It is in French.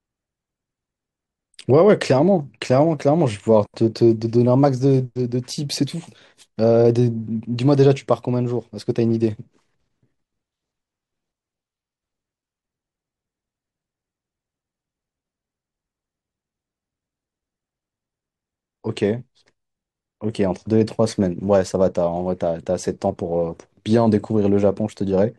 ouais, clairement. Clairement, clairement. Je vais pouvoir te, te- te donner un max de, de- de tips et tout. Euh, des- dis-moi déjà, tu pars combien de jours? Est-ce que tu as une idée? Ok. Ok, entre deux et trois semaines. Ouais, ça va, t'as, en vrai, t'as, t'as assez de temps pour, euh, pour bien découvrir le Japon, je te dirais.